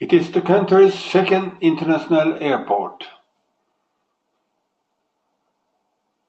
It is the country's second international airport.